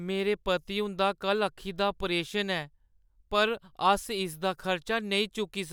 मेरे पति हुंदा कल्ल अक्खी दा ऑपरेशन ऐ पर अस इसदा खर्चा नेईं चुक्की